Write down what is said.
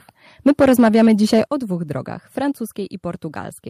My porozmawiamy dzisiaj o dwóch drogach, francuskiej i portugalskiej,